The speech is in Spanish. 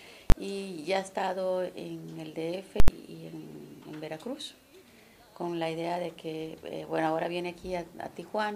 y ya ha estado en el DF y en, Veracruz con la idea de que, eh, bueno, ahora viene aquí a, a Tijuana,